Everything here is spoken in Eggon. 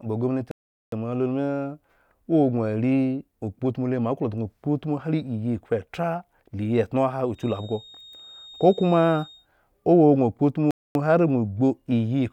ba ogomnati moalu ma ogŋoare okpoutmu le moaklo dŋo kpoutmu hare. gŋbu iyii